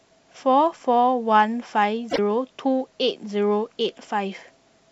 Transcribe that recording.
four four one five zero two eight zero eight five